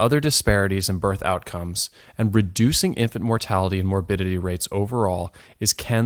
other disparities in birth outcomes and reducing infant mortality and morbidity rates overall is Ken's